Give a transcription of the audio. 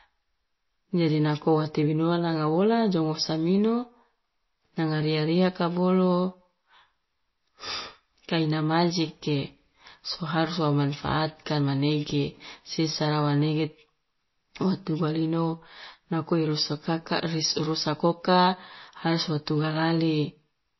jadi nako wa tebin ua nanga wola jo ngosamino nanga ria- riaka bolo ka ina majeke, so harus wa manfaatkan manege, sesara wa nege o tugal ino nako i rusakaka ris- rusak oka harus wo tugalali